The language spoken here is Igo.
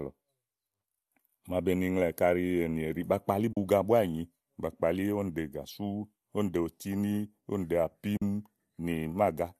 màa be ni ŋlɛ́ɛ kaɖi ènìèɖì ba kpalí buga búá ìnyi ba kpalí ówònɖe Gàsú, òwòn ɖe òtíní, ówònde pim nì nì máàgá.